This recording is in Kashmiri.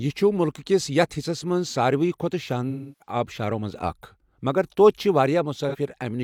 یہِ چُھ مُلکہٕ کِس یَتھ حِصس منٛز سارِوٕے کھۄتہٕ شاندار آبہٕ شارو منٛزٕ اَکھ، مگر توتہِ چھِ واریاہ مسٲفِر اَمہِ